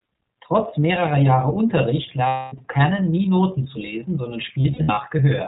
Trotz mehrerer Jahre Unterricht lernte Buchanan nie Noten zu lesen, sondern spielte nach Gehör.